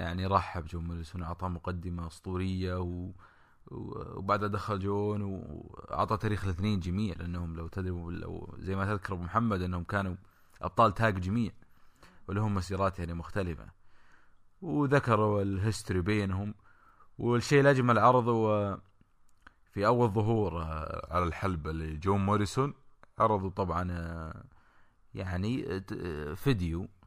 يعني رحب جون موريسون اعطاه مقدمه اسطوريه و وبعدها دخل جون واعطى تاريخ الاثنين جميع لانهم لو تدروا لو زي ما تذكر ابو محمد انهم كانوا ابطال تاج جميع ولهم مسيرات يعني مختلفه وذكروا الهيستوري بينهم والشيء الاجمل عرضوا في اول ظهور على الحلبه لجون موريسون عرضوا طبعا يعني فيديو